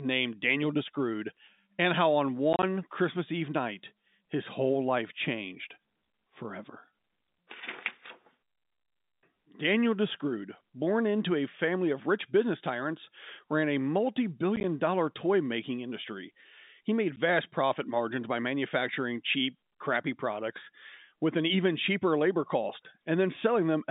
named Daniel DeScrude, and how on one Christmas Eve night, his whole life changed forever. Daniel DeScrude, born into a family of rich business tyrants, ran a multi billion dollar toy making industry. He made vast profit margins by manufacturing cheap, crappy products with an even cheaper labor cost and then selling them